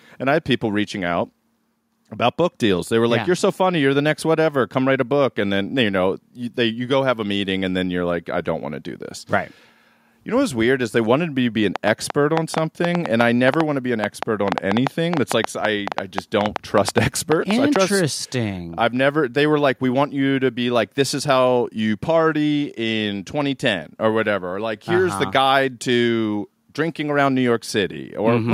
and I had people reaching out about book deals. They were like, yeah. "You're so funny. You're the next whatever. Come write a book." And then you know, you, they you go have a meeting, and then you're like, "I don't want to do this." Right you know what's weird is they wanted me to be an expert on something, and I never want to be an expert on anything. That's like I, I just don't trust experts. Interesting. I have never. They were like, we want you to be like, this is how you party in 2010 or whatever, or like here's uh-huh. the guide to drinking around New York City or mm-hmm.